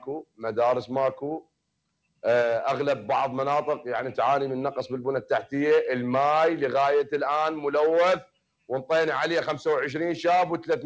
مدارس ماكو آه، اغلب بعض مناطق يعني تعاني من نقص بالبنى التحتيه، الماي لغايه الان ملوث وانطينا عليه 25 شاب و300